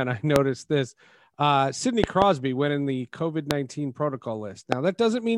i noticed this uh sidney crosby went in the covid-19 protocol list now that doesn't mean